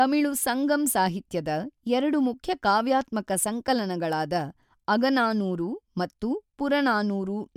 ತಮಿಳು ಸಂಗಮ್ ಸಾಹಿತ್ಯದ ಎರಡು ಮುಖ್ಯ ಕಾವ್ಯಾತ್ಮಕ ಸಂಕಲನಗಳಾದ ಅಗನಾನೂರು ಮತ್ತು ಪುರನಾನೂರು